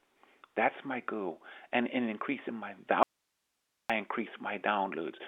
That's my goal. And in increasing my value, I increase my downloads.